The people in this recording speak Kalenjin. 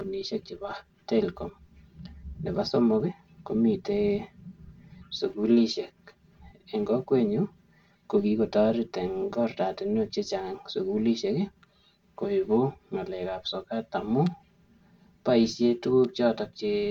kampunishek chebo telkom. Nebo somok, komite sukulishek. Eng kokwet nyu, ko kikotoret eng oratunwek chechang' sukulishek koibu ng'alek ap sokat amu boisie tuguk chotok che